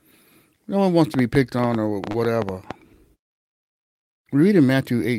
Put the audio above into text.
No one wants to be picked on or whatever. We read in Matthew